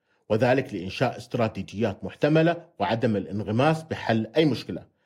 وذلك لإنشاء استراتيجيات محتملة وعدم الانغماس بحل أي مشكلة.